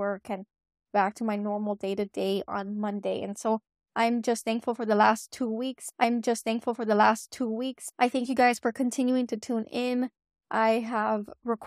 work and back to my normal day to day on Monday. And so I'm just thankful for the last two weeks. I thank you guys for continuing to tune in I have